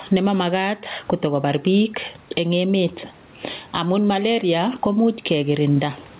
ne makat kotikobar piik eng emet amun malaria komuch kekirinda